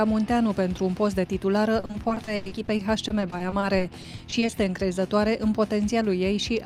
Munteanu pentru un post de titulară în poarta echipei HCM Baia Mare și este încrezătoare în potențialul ei și